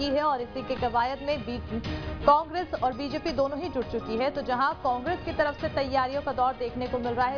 है और इसी के कवायद में कांग्रेस और बीजेपी दोनों ही जुट चुकी है तो जहां कांग्रेस की तरफ से तैयारियों का दौर देखने को मिल रहा